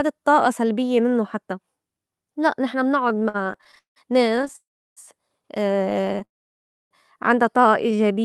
طاقة سلبيّة منّو حتّى لأ نحن منعُُّد مع ناس عندا طاقة إيجابيّة